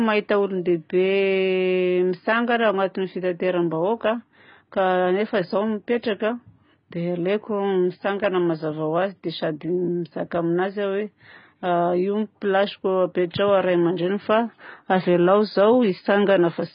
mahita olon-dehibe mitsangana agnatin'ny fitateram-bahoaka, ka nefa zaho mipetraka dia aleoko mitsangana mazava ho azy dia sady mizaka aminazy aho hoe io ny place-ko ipetraho ray aman-dreny fa avelao zaho hitsangana fa tsy